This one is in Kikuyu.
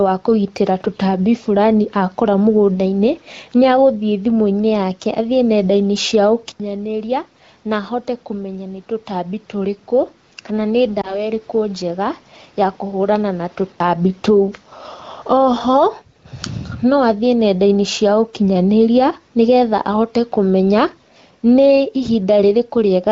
wa kũgitĩra tũtambi fulani akora mũgũnda-inĩ, nĩ agũthiĩ thimũ-inĩ yake, athiĩ nenda-inĩ cia ũkinyanĩria, na ahote kũmenya nĩ tũtambi tũrĩkũ, kana nĩ ndawa ĩrĩkũ njega ya kũhũrana na tũtambi tũu. Oho no athiĩ nenda-inĩ cia ũkinyanĩria, nĩgetha ahote kũmenya nĩ ihinda rĩrĩkũ rĩega